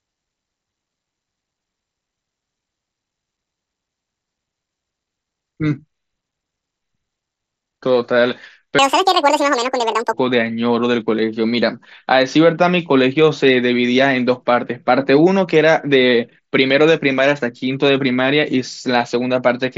Total. Pero ¿sabes qué recuerdo así más o menos con de verdad un poco de añoro del colegio? Mira, a decir verdad, mi colegio se dividía en dos partes. Parte uno que era de primero de primaria hasta quinto de primaria y s- la segunda parte